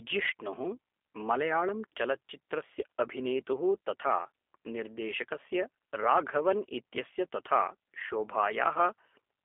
जिष्णुः मलयाळम्चलच्चित्रस्य अभिनेतुः तथा निर्देशकस्य राघवन् इत्यस्य तथा शोभायाः